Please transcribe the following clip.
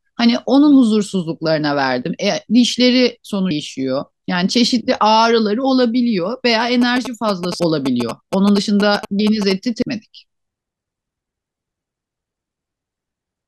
Hani onun huzursuzluklarına verdim. E, dişleri sonuçta değişiyor. Yani çeşitli ağrıları olabiliyor veya enerji fazlası olabiliyor. Onun dışında geniz eti etmedik.